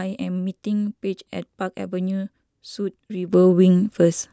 I am meeting Page at Park Avenue Suites River Wing first